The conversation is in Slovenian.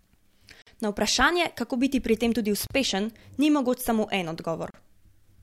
Na vprašanje, kako biti pri tem tudi uspešen, ni mogoč samo en odgovor.